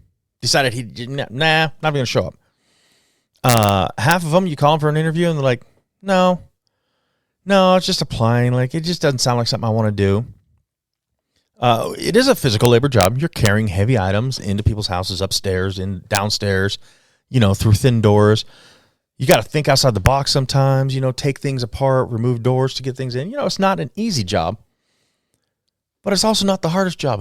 Decided he nah, not even gonna show up. Uh, half of them you call them for an interview and they're like, no, no, it's just applying. Like it just doesn't sound like something I want to do. Uh, it is a physical labor job. You're carrying heavy items into people's houses, upstairs and downstairs, you know, through thin doors. You got to think outside the box sometimes. You know, take things apart, remove doors to get things in. You know, it's not an easy job, but it's also not the hardest job